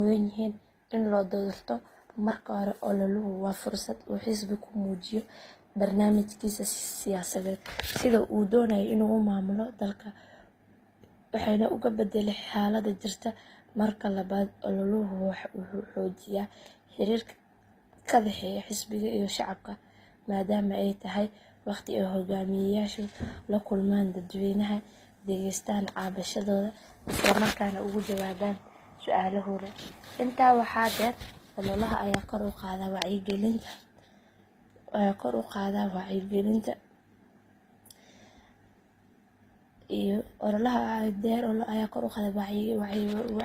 mudan yihiin in loo doorto. Marka hore ol’oluhu waa fursad uu xisbi ku muujiyo barnaamijkiisa siyaasadeed, sida uu u doonayo inuu u maamulo dalka, waxna uga beddelo xaaladda jirta. Marka labaad ol’oluhu wuxuu xoojiyaa xiriirka ka dhexeeya xisbiga iyo shacabka maadaama ay tahay wakhti ay hoggaamiyeyaashu la kulmaan dadweynaha, dhageystaan cabashadooda, isla markaana uga jawaabaan su’aalahooda. Intaa waxaa dheer ol’olaha ayaa kor u qaada